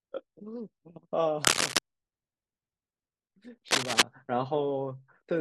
啊！是吧？然后，对